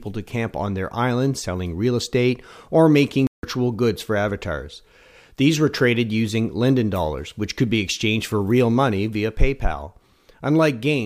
to camp on their island, selling real estate, or making virtual goods for avatars. These were traded using Linden dollars, which could be exchanged for real money via PayPal. Unlike games,